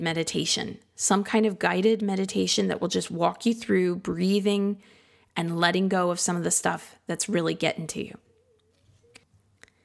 meditation, some kind of guided meditation that will just walk you through breathing and letting go of some of the stuff that's really getting to you.